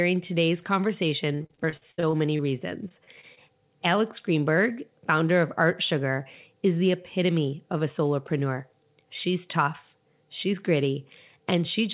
sharing today's conversation for so many reasons. Alex Greenberg, founder of Art Sugar, is the epitome of a solopreneur. She's tough, she's gritty, and she